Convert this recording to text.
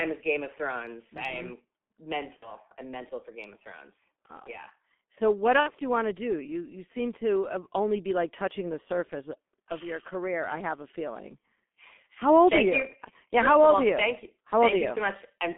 is Game of Thrones. Mm-hmm. I am mental. I'm mental for Game of Thrones. Oh. Yeah. So what else do you want to do? You you seem to only be like touching the surface of your career. I have a feeling. How old thank are you? you. Yeah, First how old all, are you? Thank you. How old thank are you? you so much. I'm